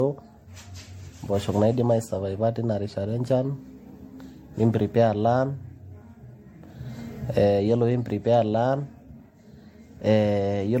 impoosho naidim aisurvivor teina rishata enchan, nimprepare land ore pee imprepare land, iyiolo